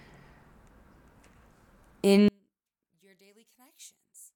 in your daily connections.